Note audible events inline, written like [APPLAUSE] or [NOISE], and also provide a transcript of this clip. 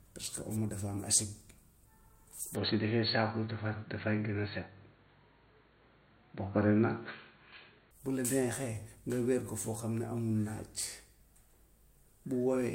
parce que omo dafa am asib, boo si defee saabu dafa dafay gën a set. Boo paree nag [NOISE] bu la neexee nga weer ko foo xam ne amul naaj, bu wowee